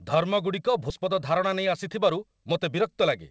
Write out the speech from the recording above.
ଧର୍ମଗୁଡ଼ିକ ହାସ୍ୟାସ୍ପଦ ଧାରଣା ନେଇ ଆସିଥିବାରୁ ମୋତେ ବିରକ୍ତ ଲାଗେ।